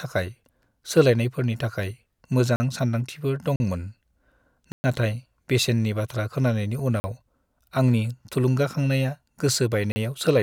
थाखाय सोलायनायफोरनि थाखाय मोजां सानदांथिफोर दंमोन, नाथाय बेसेननि बाथ्रा खोनानायनि उनाव, आंनि थुलुंगाखांनाया गोसो बायनायाव